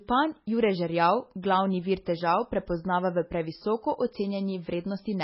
Župan Jure Žerjav glavni vir težav prepoznava v previsoko ocenjeni vrednosti